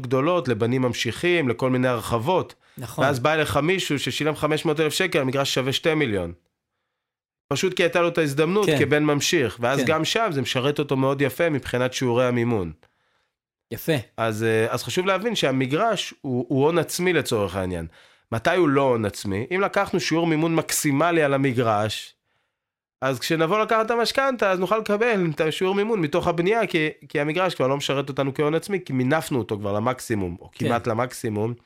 גדולות לבנים ממשיכים, לכל מיני הרחבות. נכון. ואז בא אליך מישהו ששילם 500 אלף שקל, המגרש שווה 2 מיליון. פשוט כי הייתה לו את ההזדמנות כן. כבן ממשיך, ואז כן. גם שם זה משרת אותו מאוד יפה מבחינת שיעורי המימון. יפה. אז, אה, אז חשוב להבין שהמגרש הוא, הוא הון עצמי לצורך העניין. מתי הוא לא הון עצמי? אם לקחנו שיעור מימון מקסימלי על המגרש, אז כשנבוא לקחת את המשכנתה אז נוכל לקבל את השיעור מימון מתוך הבנייה כי, כי המגרש כבר לא משרת אותנו כהון עצמי כי מינפנו אותו כבר למקסימום או כן. כמעט למקסימום